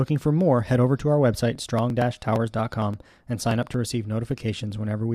looking for more, head over to our website, strong towers.com, and sign up to receive notifications whenever we